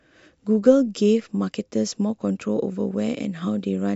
Google gave marketers more control over where and how they run